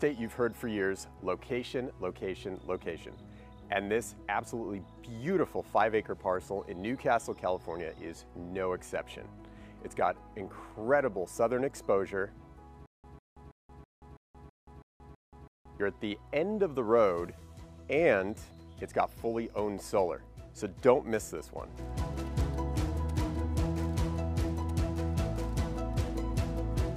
estate, you've heard for years location, location, location. And this absolutely beautiful five acre parcel in Newcastle, California is no exception. It's got incredible southern exposure, You're at the end of the road and it's got fully owned solar. So don't miss this one.